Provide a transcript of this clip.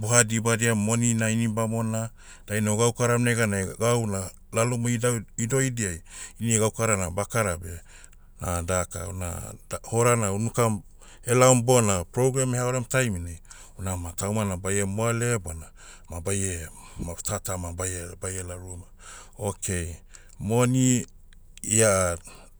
boha dibadiam moni na ini bamona, dainai o gaukaram neganai, gauna lalomu idau- idoidiai, ini gaukara na bakara beh, daka una, ta- horana unukam, elaom bona program eha orem taiminai, unama tauma na baie moale bona, ma baie, ma tata ma baie- baiela ruma. Okay, moni, ia,